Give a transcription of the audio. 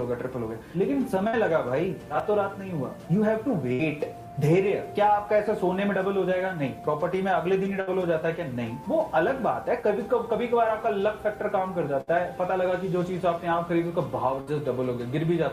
हो गया ट्रिपल हो गया लेकिन समय लगा भाई रातों रात नहीं हुआ यू हैव टू वेट धैर्य क्या आपका ऐसा सोने में डबल हो जाएगा नहीं प्रॉपर्टी में अगले दिन ही डबल हो जाता है क्या नहीं वो अलग बात है कभी कभ, कभी कभार आपका लक फैक्टर काम कर जाता है पता लगा कि जो चीज आपने आप खरीदी उसका भाव जस्ट डबल हो गया गिर भी जाता